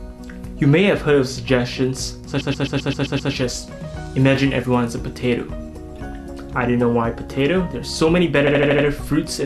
You may have heard of suggestions such as imagine everyone is a potato. I don't know why potato, there's so many better fruits